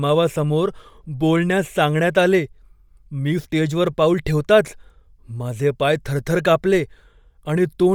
जमावासमोर बोलण्यास सांगण्यात आले. मी स्टेजवर पाऊल ठेवताच माझे पाय थरथर कापले आणि तोंड